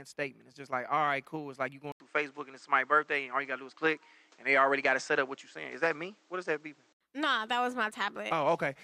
statement. It's just like, all right, cool. It's like you going through Facebook and it's my birthday, and all you gotta do is click, and they already got to set up what you're saying. Is that me? What is that beeping? Nah, that was my tablet. Oh, okay.